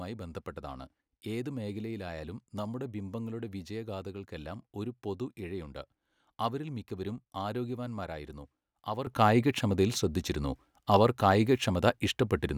ബന്ധപ്പെട്ടതാണ്, ഏത് മേഖലയിലായാലും നമ്മുടെ ബിംബങ്ങളുടെ വിജയഗാഥകൾക്കെല്ലാം ഒരു പൊതു ഇഴയുണ്ട്, അവരിൽ മിക്കവരും ആരോഗ്യവാന്മാരായിരുന്നു, അവർ കായികക്ഷമതയിൽ ശ്രദ്ധിച്ചിരുന്നു, അവർ കായികക്ഷമത ഇഷ്ടപ്പെട്ടിരുന്നു.